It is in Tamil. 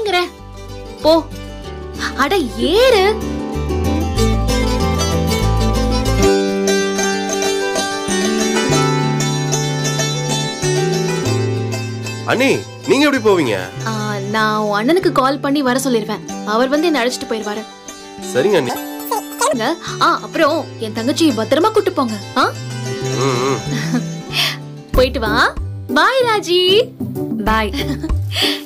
போ அட ஏறு அண்ணி நீங்க எப்படி போவீங்க நான் அண்ணனுக்கு கால் பண்ணி வர சொல்லிருவேன் அவர் வந்து என்ன அழைச்சிட்டு போயிருவாரு சரிங்க அண்ணி சரி கிளம்புங்க ஆ அப்புறம் என் தங்கச்சி பத்திரமா கூட்டு போங்க ஆ போயிட்டு வா பாய் ராஜி பாய்